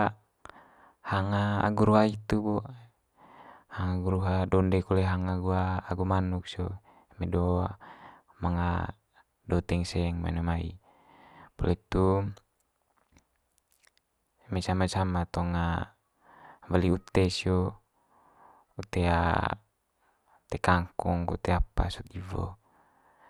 hang agu ruha hitu bo hang agu ruha dinde kole hang agu manuk sio eme do manga do teing seng mai one mai. Poli itu eme cama cama tong weli ute sio, ute ute kangkung ko ute apa sot iwo,